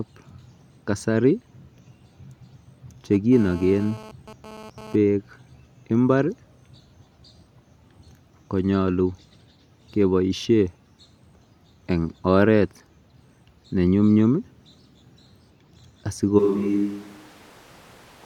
kasari chekinoken beek imbar konyolu keboisie eng oret nenyumnyum asikobiit